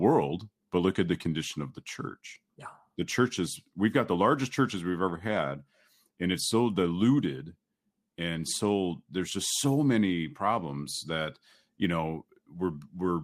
world, but look at the condition of the church. Yeah. The churches, we've got the largest churches we've ever had, and it's so diluted and so there's just so many problems that, you know, we're we're